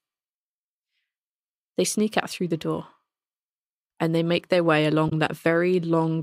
They sneak out through the door and they make their way along that very long